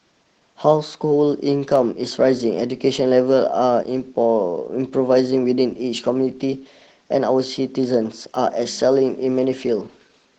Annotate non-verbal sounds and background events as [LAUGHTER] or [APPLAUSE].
household income is rising education levels are [UNINTELLIGIBLE] improvising within each community and our citizens are excelling in many fields